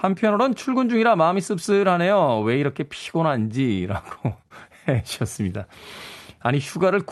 한편으론 출근 중이라 마음이 씁쓸하네요. 왜 이렇게 피곤한지라고 해주셨습니다. 아니, 휴가를